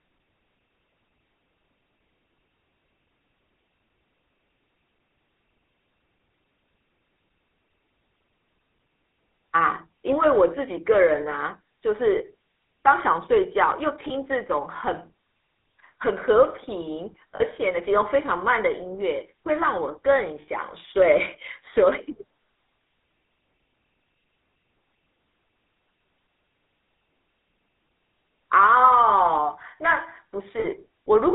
啊，因为我自己个人啊，就是当想睡觉又听这种很很和平，而且呢节奏非常慢的音乐，会让我更想睡。所以哦，那不是我如